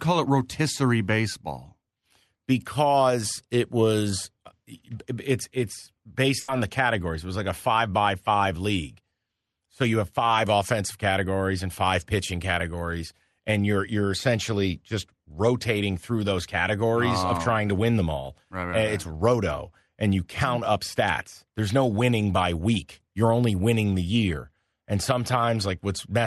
call it rotisserie baseball? Because it was it's it's based on the categories. It was like a five by five league. So you have five offensive categories and five pitching categories, and you're you're essentially just rotating through those categories oh. of trying to win them all. Right, right, right. It's roto and you count up stats. There's no winning by week. You're only winning the year. And sometimes, like what's messed